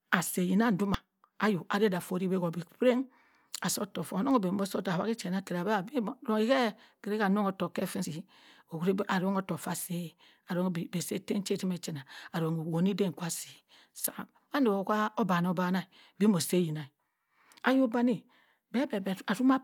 asah eyina duma ehyoh areh dah foh eni hoh bob keren osoh otoh foh onong amanbi osoh foh h daho wahi chen abahe bi roihe ohun kam nongho tohk keh kin si ohuri boh arongho toh fah say arom bi ebeh say tem ozino chinah arong owoni den cha si sah mahn woh odaha fah obanoba na bi moh say eyina ayo bani beh h beh azima